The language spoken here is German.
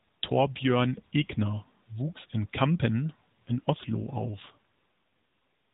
Thorbjørn Egner wuchs in Kampen in Oslo auf.